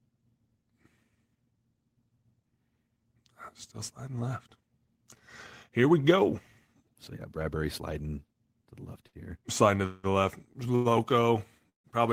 Still sliding left. Here we go. So yeah, Bradbury sliding to the left here. Sliding to the left. Loco, probably